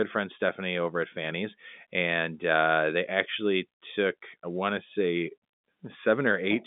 friend Stephanie over at Fanny's, and uh, they actually took I want to say seven or eight